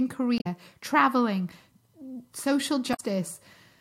career, traveling, social justice,